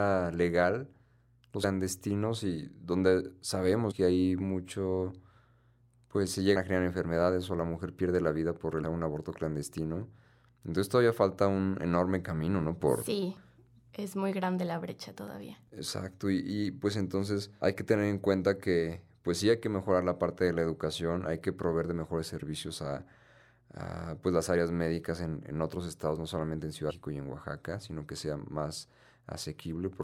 legal, los clandestinos y donde sabemos que hay mucho, pues se llegan a crear enfermedades o la mujer pierde la vida por realizar un aborto clandestino entonces todavía falta un enorme camino, ¿no? Por... Sí, es muy grande la brecha todavía. Exacto, y, pues entonces hay que tener en cuenta que pues sí hay que mejorar la parte de la educación, hay que proveer de mejores servicios a, pues las áreas médicas en, en, otros estados, no solamente en Ciudad México y en Oaxaca, sino que sea más asequible